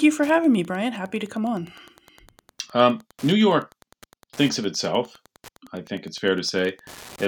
you for having me, Brian. Happy to come on. Um, New York thinks of itself, I think it's fair to say, as